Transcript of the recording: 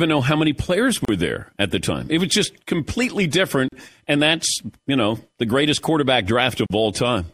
even know how many players were there at the time. It was just completely different, and that's you know the greatest quarterback draft of all time.